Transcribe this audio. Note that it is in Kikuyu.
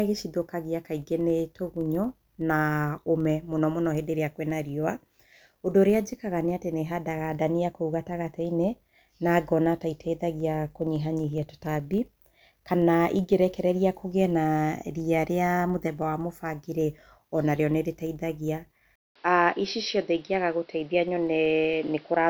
gĩcithũkagia kaingĩ nĩ tũgunyũ na ũme mũno mũno hĩndĩ ĩrĩa kwĩ na rĩua. Ũndũ ũrĩa njĩkaga nĩ atĩ nĩ handaga ndania kũu gatagatĩ-inĩ na ngona taiteithagia kũnyihanyihia tũtambi kana ingĩrekereria kũgĩe na ria rĩa mũthemba wa mũbangi, o na rĩo nĩ rĩteithagia. Ici ciothe cingĩaga gũteithia nyone nĩ